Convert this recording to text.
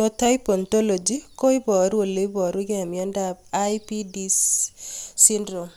Phenotype ontology Ko paru ole iparukei miondop IBIDS syndrome